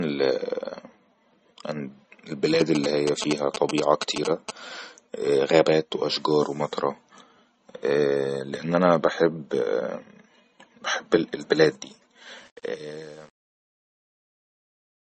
ل البلاد االلي فيها طبيعه كتيرة اااء غابات واشجار ومطره ااااء لأن انا بحب -بحب الب-البلاد دي اااء ممكن اروح فين